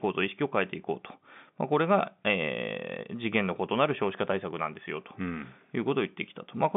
構造意識を変えていこうと。まあ、これが、えー、次元の異なる少子化対策なんですよ、ということを言ってきたと。まあ、こ